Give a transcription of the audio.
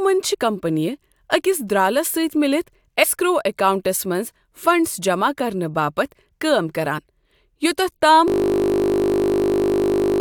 چھِ کمپنیہٕ أکِس درٛالس سۭتۍ مِلِتھ ایسکرو اکاؤنٹَس منٛز فنڈز جمع کرنہٕ باپتھ کٲم کران یۄتتھ تام بنٛد